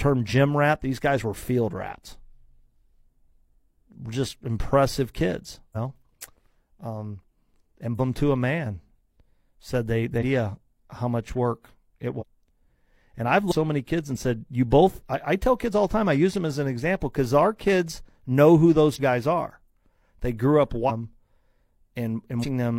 term gym rat these guys were field rats just impressive kids know um, and them, to a man, said they, they idea how much work it And I've so many kids and said, You both, I, I tell kids all the time, I use them as an example because our kids know who those guys are. They grew up them and, and watching them